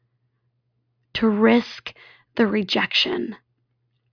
to risk the rejection.